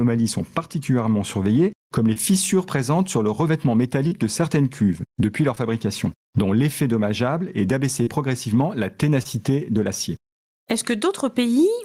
anomalies sont particulièrement surveillés, comme les fissures présentes sur le revêtement métallique de certaines cuves depuis leur fabrication, dont l'effet dommageable est d'abaisser progressivement la ténacité de l'acier. Est-ce que d'autres pays